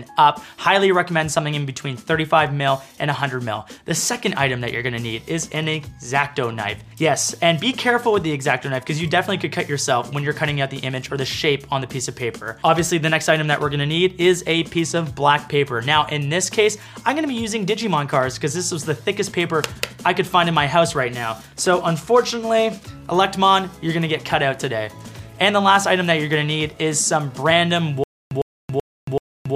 up. Highly recommend something in between 35 mil and 100 mil. The second item that you're gonna need is an Exacto knife. Yes, and be careful with the Exacto knife because you definitely could cut yourself when you're cutting out the image or the shape on the piece of paper. Obviously, the next item that we're gonna need is a piece of black paper paper. Now, in this case, I'm gonna be using Digimon cards because this was the thickest paper I could find in my house right now. So unfortunately, Elecmon, you're gonna get cut out today. And the last item that you're gonna need is some Brandon